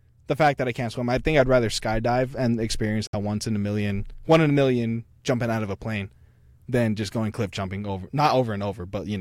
the fact that I can't swim. I think I'd rather skydive and experience that once in a million, one in a million jumping out of a plane than just going cliff jumping over, not over and over, but you